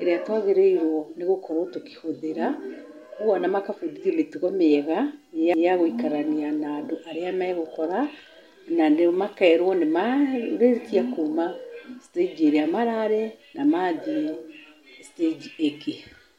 ĩrĩa twagĩrĩirwo nĩ gũkorwo tũkĩhũthĩra kũu makabundithio mĩtugo mĩega ya gũikarania na andũ arĩa megũkora na makerwo nĩmarĩkia kuma stage ĩrĩa mararĩ na mathie stage ĩngĩ.